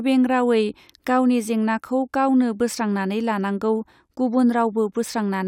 गेबें रावै गावनि जेंनाखौ गावनो बोस्रांनानै लानांगौ गुबुन रावबो बोस्रांनानै